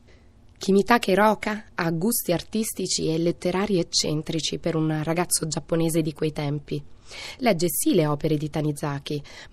Kimitake Roka ha gusti artistici e letterari eccentrici per un ragazzo giapponese di quei tempi. Legge sì le opere di Tanizaki,